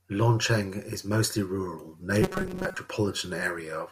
Luancheng is mostly rural, neighbouring the metropolitan area